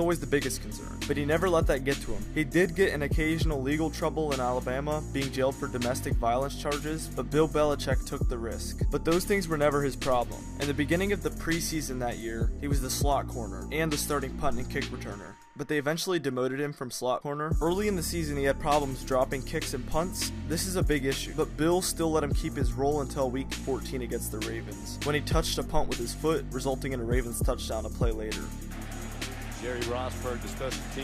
always the biggest concern, but he never let that get to him. He did get an occasional legal trouble in Alabama, being jailed for domestic violence charges, but Bill Belichick took the risk. But those things were never his problem. In the beginning of the preseason that year, he was the slot corner and the starting punt and kick returner, but they eventually demoted him from slot corner. Early in the season, he had problems dropping kicks and punts. This is a big issue, but Bill still let him keep his role until week 14 against the Ravens, when he touched a punt with his foot, resulting in a Ravens touchdown a play later. Jerry Rosburg, the special